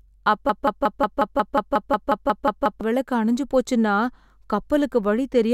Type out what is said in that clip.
அப்பா, விளக்கு அணைஞ்சு போச்சுன்னா, கப்பலுக்கு வழி